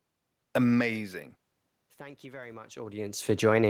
amazing. Thank you very much, audience, for joining